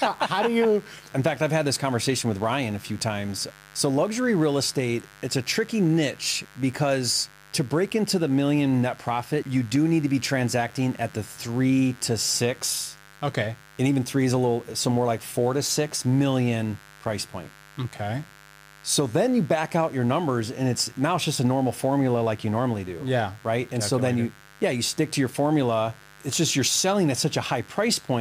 How do you? In fact, I've had this conversation with Ryan a few times. So luxury real estate, it's a tricky niche because to break into the million net profit, you do need to be transacting at the three to six. Okay. And even three is a little, so more like four to six million price point. Okay. So then you back out your numbers and it's now it's just a normal formula like you normally do. Yeah. Right. And so then you, yeah, you stick to your formula it's just you're selling at such a high price point